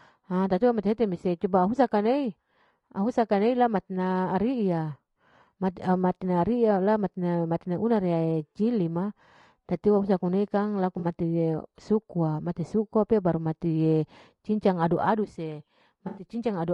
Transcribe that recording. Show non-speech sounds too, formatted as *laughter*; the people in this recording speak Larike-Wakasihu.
ha tatiwa mate hete mese coba hausane *unintelligible* la matna ri'a, mat-matna ri'a la matna-matna una ria cili ma, tatiwa husa laku nei kang laku mati suku wa, mate suku wa pea laku mati'e cincang adu2 se,